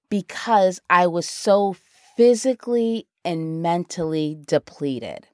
because I was so physically and mentally depleted.